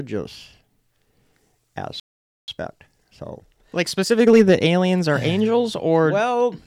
religious aspect. So like specifically that aliens are angels or well